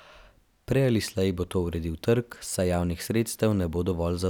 Prej ali slej bo to uredil trg, saj javnih sredstev ne bo dovolj za